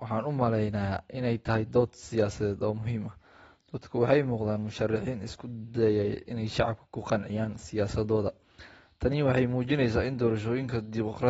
waxaan u malaynayaa in ay tahay dood siyaasadeed oo muhiim ah. Dadkan waxay u muuqdaan musharrixiin isku dayaya in ay shacabka ku qanciyaan siyaasadooda. Tani waxay muujinaysaa in doorashooyin dimoqraadi